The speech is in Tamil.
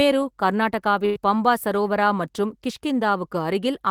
கர்நாடகாவின் பம்பா சரோவரா மற்றும் கிஷ்கிந்தாவுக்கு அருகில்